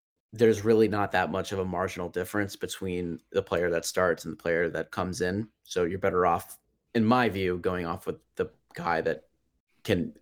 there's really not that much of a marginal difference between the player that starts and the player that comes in. So you're better off, in my view, going off with the guy that can